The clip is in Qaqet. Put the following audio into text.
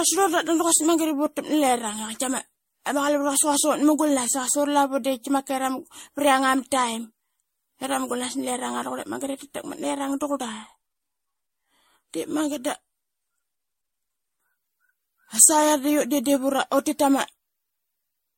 i qaiti quasik mangat ip ura takmat naleranga i qaita ma qalavut i qaiti quasik ut mungalnas i qasa ura lavu de qaiti makai prionga ama taim i ramungalnas naleranga ruqura ip mangat ip tatakmat nerang tuqura. Dep mangat da qasaiar deut de dip utitamas